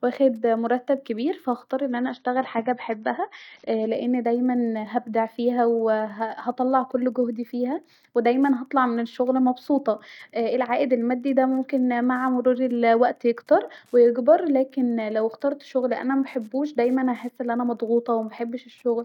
واخد مرتب كبير هختار أن انا اشتغل حاجه بحبها لأن دايما هبدع فيها وه هطلع كل جهدي فيها ودايما هطلع من الشغل مبسوطه العائد المادي ده ممكن مع مرور الوقت يكتر ويكبر لاكن لو اخترت شغل انا مبحبهوش دايما هحس أن انا مضغوطة ومبحبش الشغل